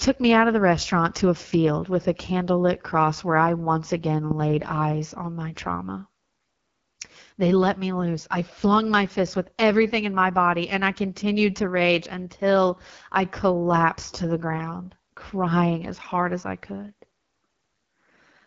took me out of the restaurant to a field with a candlelit cross where I once again laid eyes on my trauma. They let me loose. I flung my fist with everything in my body and I continued to rage until I collapsed to the ground, crying as hard as I could.